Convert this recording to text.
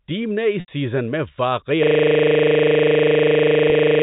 team نے اس season میں واقعی